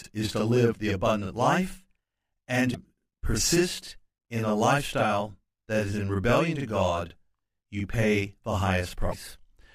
is to live the abundant life and to persist in a lifestyle that is in rebellion to God, you pay the highest price.